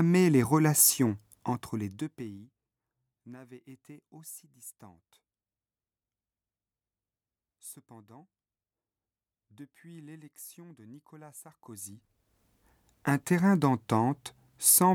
les relations entre les deux pays n'avaient été aussi distantes. Cependant, depuis l'élection de Nicolas Sarkozy, un terrain d'entente semble